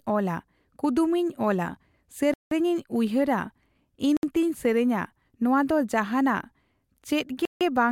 ᱚᱞᱟ ᱠᱩᱫᱩᱢᱤᱧ ᱚᱞᱟ ᱥᱮᱨᱮᱧ ᱤᱧ ᱩᱭᱦᱟᱹᱨᱟ ᱤᱧ ᱛᱮᱧ ᱥᱮᱨᱮᱧᱟ ᱱᱚᱣᱟ ᱫᱚ ᱡᱟᱦᱟᱱᱟᱜ ᱪᱮᱫᱜᱮ